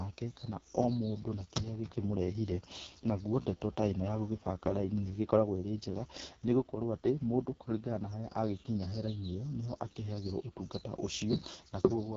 make kana o mũndũ na kĩrĩa gĩkĩmurehire. Naguo ndeto ta ĩno ya gũkĩbanga raini nĩgĩkoragwo ĩrĩ njega nĩgũkorwo atĩ mũndũ kũringana na haria agĩkinya he raini ĩyo nĩ ho akĩheagĩrwo ũtungata ũcio na kũoguo